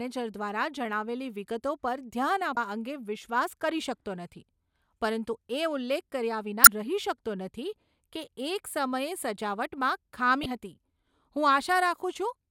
Manager દ્વારા જણાવેલી વિગતો પર ધ્યાન આપવા અંગે વિશ્વાસ કરી શકતો નથી, પરંતુ એ ઉલ્લેખ કર્યાં વિના રહી શકતો નથી કે એક સમયે સજાવટમાં ખામી હતી. હું આશા રાખું છું